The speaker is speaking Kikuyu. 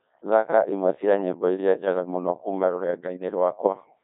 thaka imwe cia nyĩmbo iria njega mũno kuuma rũrenda-inĩ rwakwa